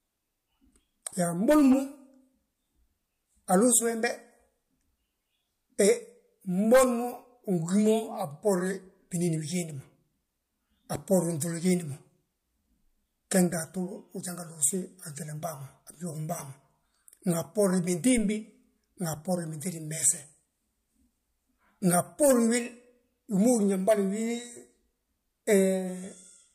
yaa mboli mo, aluus wembe, he mboli mo, ugí mo a bboorna binín bigiindi ma. A bboorin ŧooli biindi ma, ge gdaatu, ujanga luusi wentelem bàa ma a mñuugim bàa ma. Nga a bboorin gintimbi nga a bboorin binŧidi mmeese, aga a bboorin wil, wi ma húrin yaa, mboli wii, he